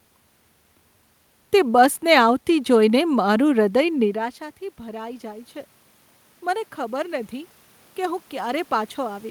તે બસને આવતી જોઈને મારું હૃદય નિરાશાથી ભરાઈ જાય છે. મને ખબર નથી કે હું ક્યારે પાછો આવીશ.